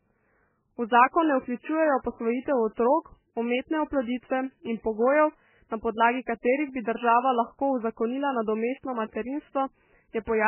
V zakon ne vključujejo posvojitev otrok, umetne oploditve in pogojev, na podlagi katerih bi država lahko uzakonila nadomestno materinstvo, je